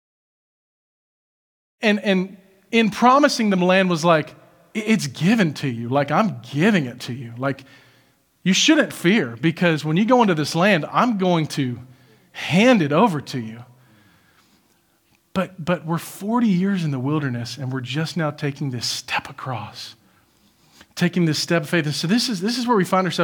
land. And, and, and, and in promising them land was like, it's given to you. Like, I'm giving it to you. Like, you shouldn't fear because when you go into this land, I'm going to hand it over to you. But, but we're 40 years in the wilderness and we're just now taking this step across, taking this step of faith. And so this is, this is where we find ourselves.